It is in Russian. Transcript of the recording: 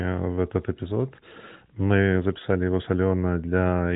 в этот эпизод. Мы записали его с Аленой для ее